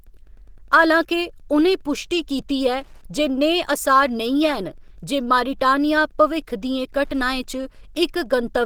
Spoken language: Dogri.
हालांके, उ'नें पुश्टी कीती ऐ जे नेह् असार नेईं हैन जे मारिटानिया भविक्ख दियें घटनाएं च इक गंतव्य